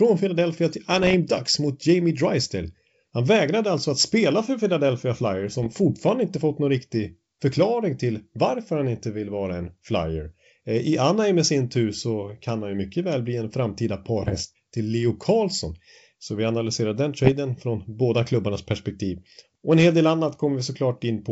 från Philadelphia till Anaheim Ducks mot Jamie Drysdale. Han vägrade alltså att spela för Philadelphia Flyers som fortfarande inte fått någon riktig förklaring till varför han inte vill vara en flyer. Eh, I Anaheim i sin tur så kan han ju mycket väl bli en framtida parhäst till Leo Carlsson. Så vi analyserar den traden från båda klubbarnas perspektiv. Och en hel del annat kommer vi såklart in på